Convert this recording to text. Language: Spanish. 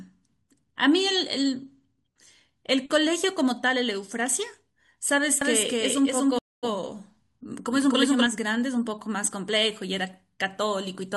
a mí el, el, el colegio como tal, el Eufrasia, sabes que es un poco, como es un colegio más grande, es un poco más complejo y era católico y